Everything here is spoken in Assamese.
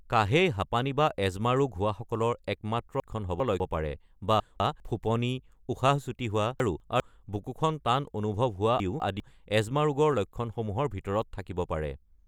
কাহেই হাপানী বা এজমা ৰোগ হোৱাসকলৰ একমাত্ৰ লক্ষণ হ’ব পাৰে, বা ফোঁপনি, উশাহ চুটি হোৱা, আৰু বুকুখন টান অনুভৱ হোৱা আদিও এজমা ৰোগৰ লক্ষণসমূহৰ ভিতৰত থাকিব পাৰে।